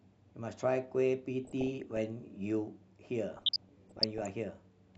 you must try Kueh Pie Tee when you here when you are here